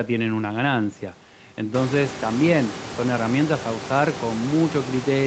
tienen una ganancia. Entonces también son herramientas a usar con mucho criterio.